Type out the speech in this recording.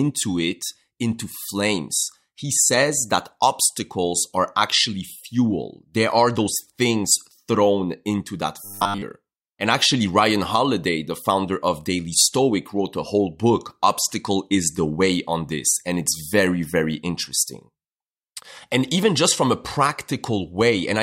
into it into flames. He says that obstacles are actually fuel. There are those things thrown into that fire. And actually, Ryan Holiday, the founder of Daily Stoic, wrote a whole book, Obstacle is the Way, on this. And it's very, very interesting. And even just from a practical way, and I